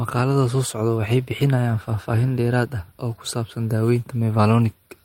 Maqaallada soo socdaa waxay bixinayaan faahfaahin dheeraad ah oo ku saabsan daaweynta mevalonic